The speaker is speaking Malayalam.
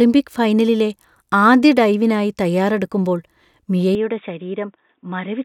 ഒളിമ്പിക് ഫൈനലിലെ ആദ്യ ഡൈവിനായി തയ്യാറെടുക്കുമ്പോൾ മിയയുടെ ശരീരം മരവിച്ചുപോയി.